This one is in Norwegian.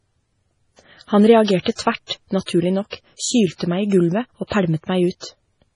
Han reagerte tvert, naturlig nok, kylte meg i gulvet og pælmet meg ut.